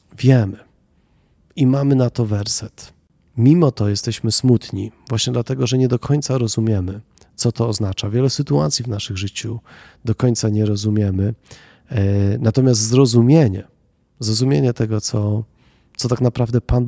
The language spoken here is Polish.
Wiemy i mamy na to werset. Mimo to jesteśmy smutni, właśnie dlatego, że nie do końca rozumiemy, co to oznacza. Wiele sytuacji w naszych życiu do końca nie rozumiemy. E, natomiast zrozumienie, zrozumienie tego, co, co tak naprawdę Pan